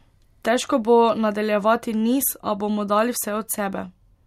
Težko bo nadaljevati niz, a bomo dali vse od sebe.